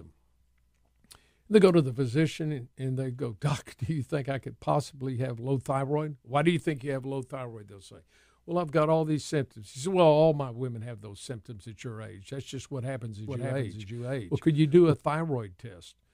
They go to the physician and, they go, Doc, do you think I could possibly have low thyroid? Why do you think you have low thyroid? They'll say, Well, I've got all these symptoms. He says, Well, all my women have those symptoms at your age. That's just what happens as you age. Well, could you do a thyroid test?